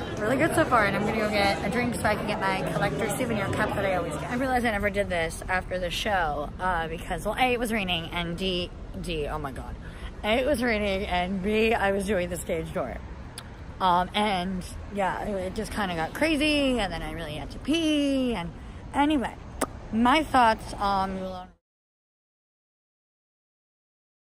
really good so far. And I'm gonna go get a drink so I can get my collector souvenir cup that I always get. I realized I never did this after the show uh, because, well, A, it was raining and D, D, oh my God. A, it was raining and B, I was doing the stage door. Um, and yeah, it just kind of got crazy, and then I really had to pee. And anyway, my thoughts on Moulin Rouge. I barely remember the movie.